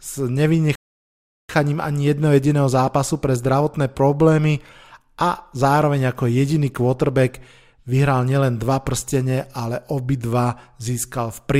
s nevynechaním ani jedného jediného zápasu pre zdravotné problémy a zároveň ako jediný quarterback vyhral nielen dva prstene, ale obidva získal v